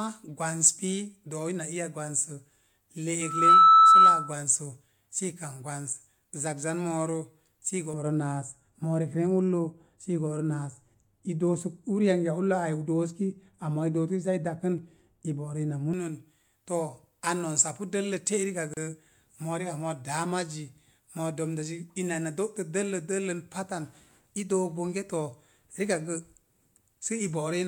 ni i keep o'rə naas, moo rek ren ullə sə i go̱ rə naas, i doosuk uri yangiya ullə dooski, a mooi dootki, sə zal dakən i bo̱'rə ina munən, to, a nonsapu dəllə te’ rikak gə, moo rikak moo daa mazzi, moo domdazi. Ina na do’ tə dəllə dəllən pattan, i dook bonge to, rikak gə sə i bo̱'rə